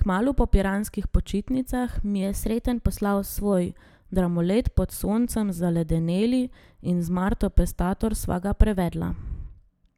Kmalu po piranskih počitnicah mi je Sreten poslal svoj dramolet Pod soncem zaledeneli in z Marto Pestator sva ga prevedla.